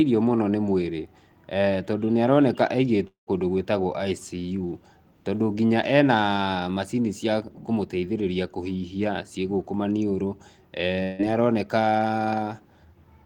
mũno nĩ mwĩrĩ tondũ nĩ aroneka aigĩtwo kũndũ gwĩtagwo ICU, tondũ nginya e na macini cia kũmũteithĩrĩria kũhihia, ciĩ gũkũ maniũrũ, nĩ aroneka,